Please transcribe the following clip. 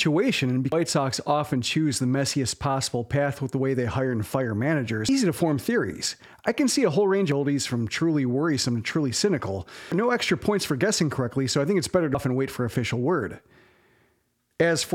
situation, and because White Sox often choose the messiest possible path with the way they hire and fire managers, easy to form theories. I can see a whole range possibilities from truly worrisome to truly cynical, are no extra points for guessing correctly, so I think it's better to off and wait for official word. As for